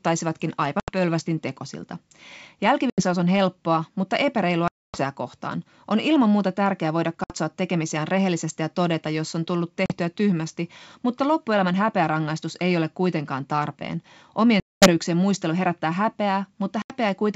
vaikuttaisivatkin aivan pölvästin tekosilta. Jälkiviisaus on helppoa, mutta epäreilua itseä kohtaan. On ilman muuta tärkeää voida katsoa tekemisiään rehellisesti ja todeta, jos on tullut tehtyä tyhmästi, mutta loppuelämän häpeärangaistus ei ole kuitenkaan tarpeen. Omien typeryyksien muistelu herättää häpeää, mutta häpeä ei